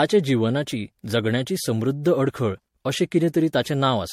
ताचे जीवनाची, जगण्याची समृध्द अडखळ, अशें कितें तरी ताचें नांव आसा